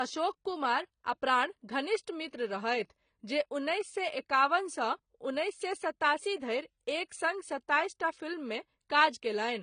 अशोक कुमार आ प्राण घनिष्ठ मित्र रहथि जे उन्नैस सए एकावन सँ उन्नैस सए सत्तासी धरि एक सङ्ग सत्ताईस टा फिल्ममे काज कयलनि